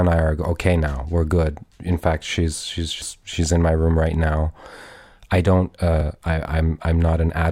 and I are okay now. We're good. In fact, she's she's just she's in my room right now. I don't. Uh, I, am I'm, I'm not an